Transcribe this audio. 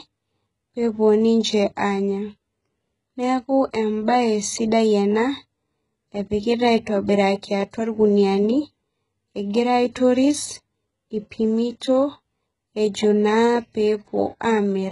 peepuo ninje aanya. Neeku embae sidai ena, epikita aitobiraki atua ilkuniyiani egira aitoris, ipimito ejo naa peepuo amir,